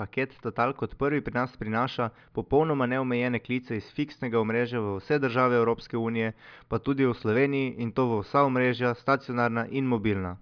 Paket Total, kot prvi pri nas prinaša popolnoma neomejene klice iz fiksnega omrežja v vse države Evropske unije, pa tudi v Sloveniji, in to v vsa omrežja, stacionarna in mobilna.